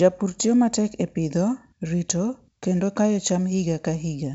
Jopur tiyo matek e pidho, rito, kendo kayo cham higa ka higa.